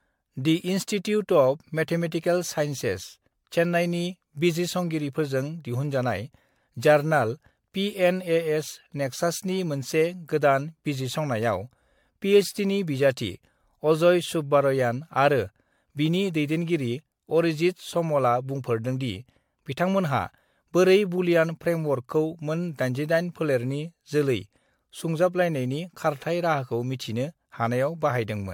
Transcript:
"D institute of mathematical sciences, चेन्नाइनि बिजिरसंगिरिफोरजों दिहुनजानाय जार्नाल पिएनएएस नेक्सासनि मोनसे गोदान बिजिरसंनायाव पिएइचडिनि बिजाथि अजय सुब्बारयान आरो बिनि दैदेनगिरि आरिजित समलआ बुंफोरदोंदि बिथांमोनहा बोरै बुलियान फ्रेमवर्कखौ मोन 88 फोलेरनि जोलै सुंजाबलायनायनि खारथाय राहाखौ मिथिनो हानायाव बाहायदोंमोन।"